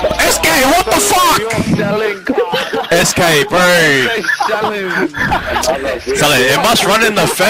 SK, what the fuck? SK, bro. Sell it. It must run in the family,